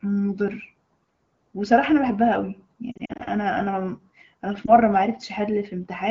مضر وصراحة أنا بحبها قوي يعني أنا أنا أنا أنا في مرة ما عرفتش أحل في امتحان